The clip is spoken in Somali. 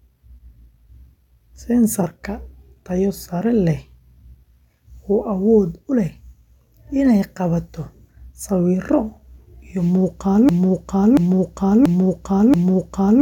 sensor tayo sare leh oo awood u leh inay qabato sawirro iyo muuqaallo